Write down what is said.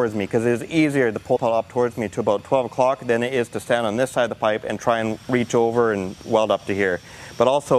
me because it is easier to pull puddle up towards me to about 12 o'clock than it is to stand on this side of the pipe and try and reach over and weld up to here. But also